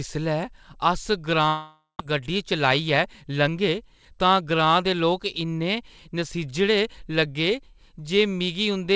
जिसलै अस ग्रांऽ गड्डी चलाइयै लंघे तां ग्रांऽ दे लोक इन्ने नसिज्जड़े लग्गे जे मिगी उंʼदे